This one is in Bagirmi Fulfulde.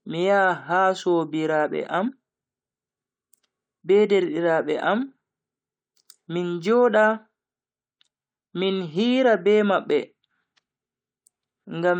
mi yaha ha sobiraabe am be derdiraabe am min joda min hira be mabbe ngam